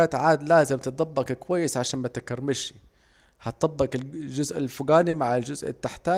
عاد لازم تتطبج كويس عشان متتكرمشي، هتطبج الجزء الفوجاني مع الجزء التحتاني،